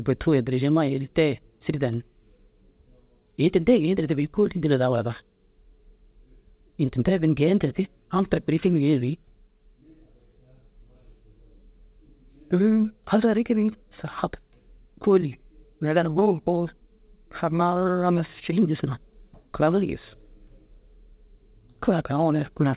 derajema ye ini tira ye sîri danni ini dêk ini tira kôoli dîna dama da bêi ini tinta bini geentir tirde au tira kuiri geeŋire bêi kôoli uuu kôli karani gîs kara karaniŋoore